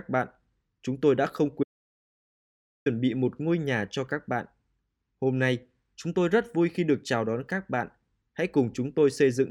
bạn. Chúng tôi đã không quên chuẩn bị một ngôi nhà cho các bạn. Hôm nay, chúng tôi rất vui khi được chào đón các bạn. Hãy cùng chúng tôi xây dựng